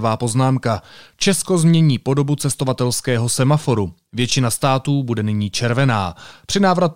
poznámka. Česko změní podobu cestovatelského semaforu. Většina států bude nyní červená. Při návratu